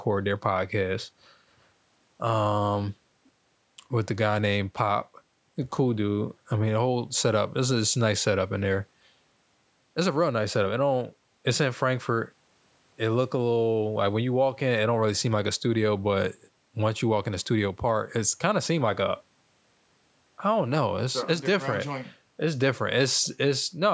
record their podcast. Um, with the guy named Pop, cool dude. I mean, the whole setup. This is nice setup in there. It's a real nice setup. It don't. It's in Frankford. It look a little like when you walk in, it don't really seem like a studio, but once you walk in the studio part, it's kind of seem like a. I don't know. It's it's, it's different. It's different. It's it's no,